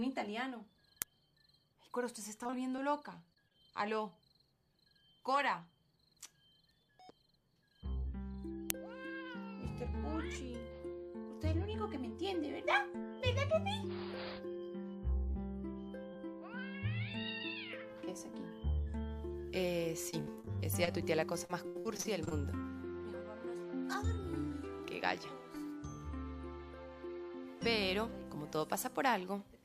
un italiano? Ay, Cora, usted se está volviendo loca. Aló. Cora. Mr. Pucci. Usted es el único que me entiende, ¿verdad? ¿Verdad que sí? Eh, sí, ese día tuiteé la cosa más cursi del mundo. Qué gallo! Pero, como todo pasa por algo,